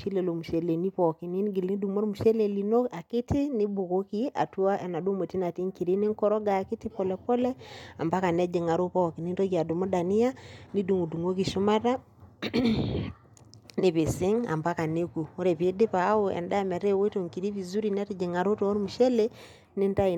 oshi lelo musheleni pookin, niingil nidumu ormushele lino akiti nibukoki atua enaduo moti natii nkirri ninkoroga akiti pole pole ompaka nejing'aro pookin nintoki adumu dania nidung'udung'oki shumata nipising ompaka neoku ore pee iidip aao endaa metaa eoto nkiri vizuri netijing'arote ormushele nintayu